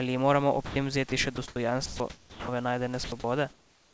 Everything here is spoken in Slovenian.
Ali ji moramo ob tem vzeti še dostojanstvo novo najdene svobode?